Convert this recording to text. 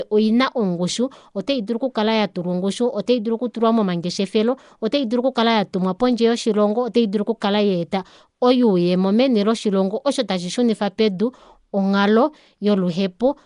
oyina ongushu ota idulu okukala yatulwa ongushu ota idulu okutulwa momangeshefelo otaidulu okukala yatumwa pondje yoshilongo ota idulu okukala yeeta oyuuyemo meni loshilongo osho tashi shunifa pedu onghalo yoluhepo